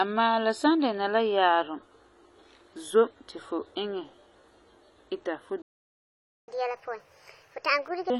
Amaa, la san dɛna la yaarum zom ti fu iŋɛ ita fu dia la puan, fu ta'am gurege